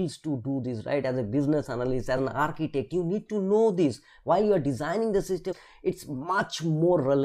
to do this right as a business analyst an architect you need to know this while you are designing the system it's much more